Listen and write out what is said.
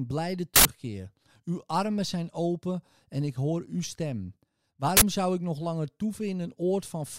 blijde terugkeer. Uw armen zijn open en ik hoor uw stem. Waarom zou ik nog langer toeven in een oord van